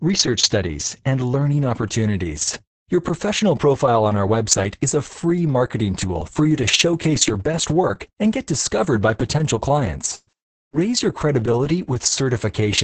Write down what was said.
research studies, and learning opportunities. Your professional profile on our website is a free marketing tool for you to showcase your best work and get discovered by potential clients. raise your credibility with certification.